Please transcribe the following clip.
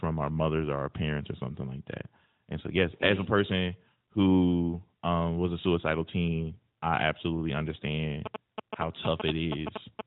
from our mothers or our parents or something like that. And so, yes, as a mm-hmm. person who um, was a suicidal teen, I absolutely understand how tough it is